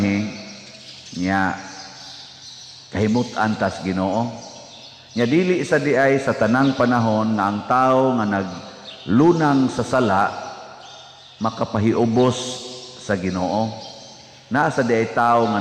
dinhi nya kahimutan tas Ginoo nya dili isa di ay sa tanang panahon na ang tao nga naglunang sa sala makapahiubos sa Ginoo Na sa di ay tao nga